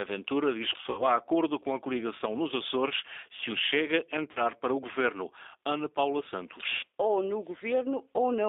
Ventura diz que só há acordo com a coligação nos Açores se o Chega entrar para o governo. Ana Paula Santos. Ou no governo ou na